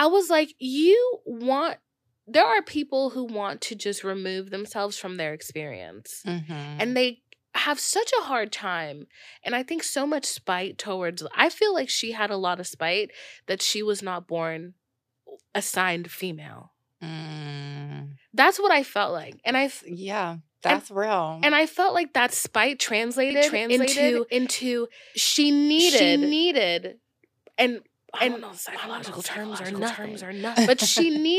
I was like, you want there are people who want to just remove themselves from their experience. Mm-hmm. And they have such a hard time and i think so much spite towards i feel like she had a lot of spite that she was not born assigned female mm. that's what i felt like and i yeah that's and, real and i felt like that spite translated into she needed and i don't know the psychological terms are nothing but she